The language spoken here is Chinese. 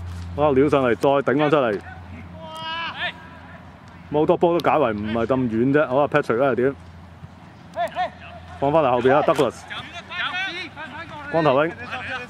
个料上嚟，再頂翻出嚟。好多波都解为唔係咁遠啫。好啊，Patrick 咧系点？放翻嚟後边啊，Douglas。光頭兄，